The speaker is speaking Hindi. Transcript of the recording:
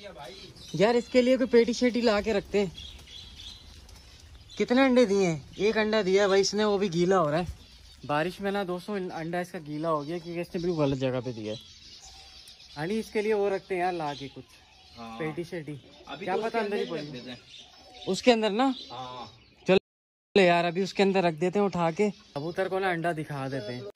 यार इसके लिए कोई पेटी शेटी ला के रखते कितने अंडे दिए हैं एक अंडा दिया भाई इसने वो भी गीला हो रहा है बारिश में ना दोस्तों अंडा इसका गीला हो गया क्योंकि इसने बिल्कुल गलत जगह पे दिया है अंडी इसके लिए वो रखते हैं यार ला के कुछ हाँ। पेटी शेटी क्या तो पता अंदर ही पड़ी उसके अंदर ना हाँ। चलो यार अभी उसके अंदर रख देते हैं उठा के कबूतर को ना अंडा दिखा देते हैं